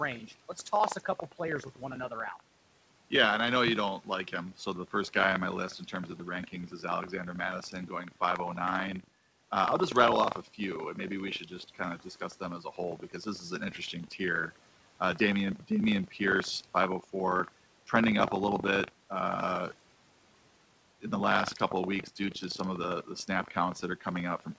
range? Let's toss a couple players with one another out. Yeah, and I know you don't like him. So the first guy on my list in terms of the rankings is Alexander Mattison going 509. Uh, I'll just rattle off a few, and maybe we should just kind of discuss them as a whole because this is an interesting tier. Uh, Dameon Dameon Pierce 504, trending up a little bit uh, in the last couple of weeks due to some of the the snap counts that are coming out from